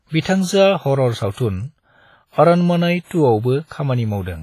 बिथांजोआ हरर सावथुन अरनमनई 2 आवबो खामानि मावदों।